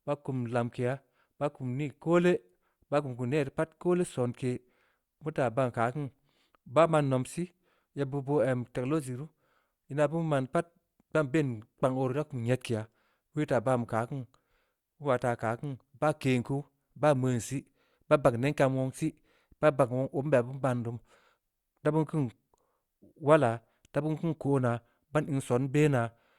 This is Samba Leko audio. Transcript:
baa kum lamkeya, baa kum nii koole, baa kum nere pat koole sonke, beuri taa baan keu aah kin, baa man nomsii, yebbeud boo em technology ruu. ina beun maan pat, baan ben kpang oo rii da kum nyedkeya. beu yii taa baan beh keu aah kin. beu ba ta keu aah kin. baa ken kuu, baa meun sii, bagn neb kambud wong sii, baa bagn wong abun beya beun baan doo. da beun keun walaa. da beun kona. ban in son bena.